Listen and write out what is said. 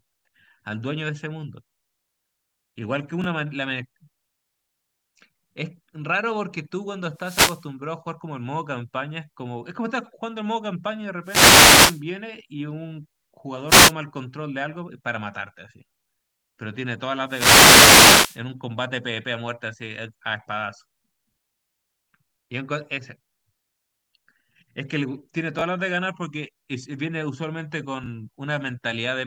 al dueño de ese mundo. Igual que una, man- la, Es raro porque tú cuando estás acostumbrado a jugar como en modo campaña, es como, es como estás jugando en modo campaña y de repente alguien viene y un jugador toma el control de algo para matarte así. Pero tiene todas las de ganas. En un combate PvP a muerte así a a espadazo. Y en co- es, es que le- tiene todas las de ganar porque es- viene usualmente con una mentalidad de